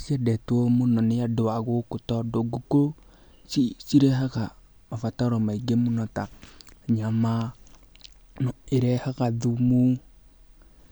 ciendetwo mũno nĩ andũ a gũkũ tondũ ngũkũ, cirehaga mabataro maingĩ mũno ta, nyama, irehaga thumu,